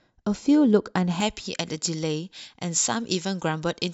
A few looked unhappy at the delay and some even grumbled into